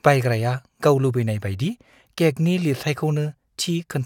बायग्राया गाव लुबैनाय बायदि केकनि लिरथाइखौनो थि